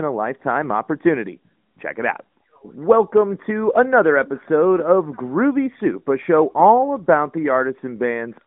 a lifetime opportunity. Check it out. Welcome to another episode of Groovy Soup, a show all about the artists and bands